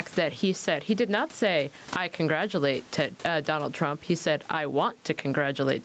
that he said he did not say I congratulate to, uh, Donald Trump. He said I want to congratulate